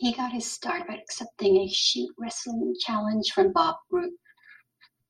He got his start by accepting a "shoot" wrestling challenge from Bob Roop.